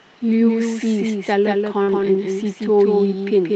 Liu Si Stella Kon and Sitoh Yih Pin